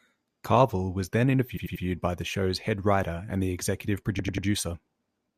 Carvell was then interviewed by the show's head writer and the executive producer.